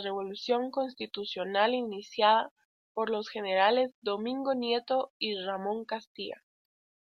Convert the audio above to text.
revolución constitucional iniciada por los generales Domingo Nieto y Ramón Castilla.